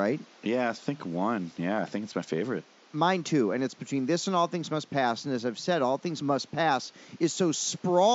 right? Yeah, I think one. Yeah, I think it's my favorite. Mine too. And it's between this and All Things Must Pass. And as I've said, All Things Must Pass is so sprawling